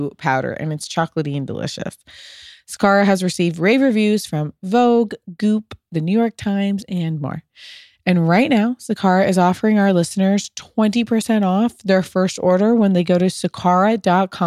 powder, and it's chocolatey and delicious. Sakara has received rave reviews from Vogue, Goop, The New York Times, and more. And right now, Sakara is offering our listeners 20% off their first order when they go to sakara.com